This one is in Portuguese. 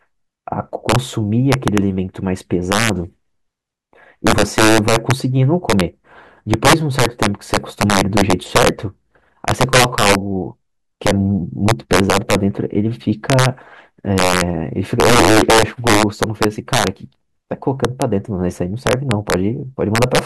a consumir aquele alimento mais pesado e você vai conseguindo comer. Depois de um certo tempo que você acostuma ele do jeito certo, aí você coloca algo que é mu- muito pesado pra dentro, ele fica, é, ele fica, ele- ele- eu acho que o estômago fez assim, cara, que tá colocando pra dentro, mano, isso aí não serve não, pode, pode mandar pra